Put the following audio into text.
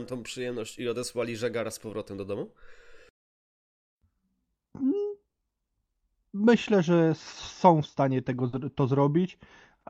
tą przyjemność i odesłali Żegara z powrotem do domu? Mm, myślę, że są w stanie tego, to zrobić,